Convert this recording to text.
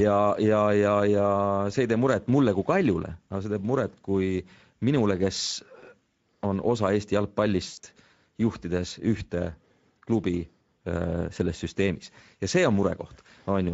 ja, ja, ja, ja see ei tee muret mulle kui Kaljule, aga see teeb muret kui minule, kes on osa Eesti jalgpallist, juhtides ühte klubi äh, selles süsteemis ja see on murekoht, on